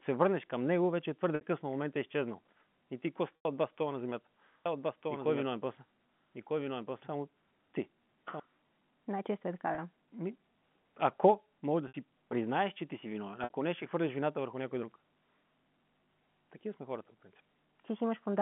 се върнеш към него, вече е твърде късно, момента е изчезнал. И ти какво става от два стола на земята? И кой е виновен после? Само ти. Най-често е така, да. Ако можеш да си признаеш, че ти си виновен, ако не ще хвърлиш вината върху някой друг. Такива сме хората, в принцип. Ти си имаш